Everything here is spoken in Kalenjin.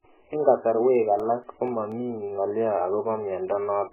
Eng'kasarwek alak ko mami ng'alyo akopo miondo notok